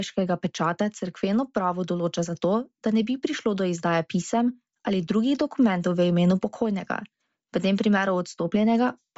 papeškega pečata cerkveno pravo določa zato, da ne bi prišlo do izdaje pisem ali drugih dokumentov v imenu pokojnega, v tem primeru odstopljenega,